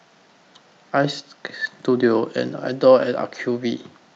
Istudio Adore and Acuvue